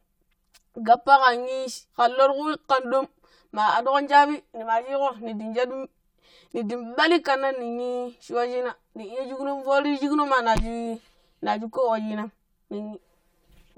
gappa kan ii shi kan loh tukuro kan ɗom ma aɗɗokon shappi nima shiko nin din shaɗu nindi ɓalli kannan nin ii shuwa shina, din iya shukunon fori ti shino ma na shuii na shu ko wucinan nin